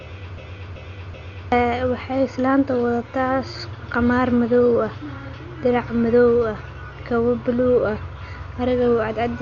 waxaa islanta wadhataa qamar madhow ah dirac mafhow ah kawa bulug ah ariga wuu cad cad